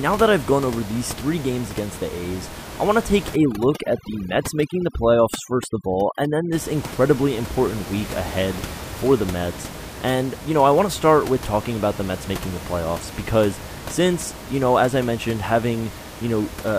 now that I've gone over these three games against the A's, I want to take a look at the Mets making the playoffs, first of all, and then this incredibly important week ahead for the Mets. And, you know, I want to start with talking about the Mets making the playoffs because, since, you know, as I mentioned, having, you know, a